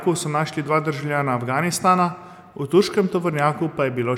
so našli dva državljana Afganistana, v turškem tovornjaku pa je bilo